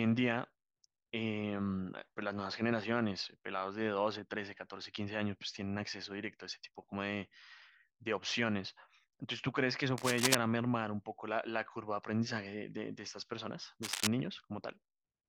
en día... eh, pues las nuevas generaciones, pelados de 12 13 14 15 años, pues tienen acceso directo a ese tipo como de, de opciones. Entonces, ¿tú crees que eso puede llegar a mermar un poco la, la curva de aprendizaje de, de- de estas personas, de estos niños como tal?